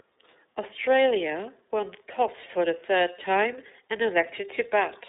Australia won the toss for the third time and elected to bat.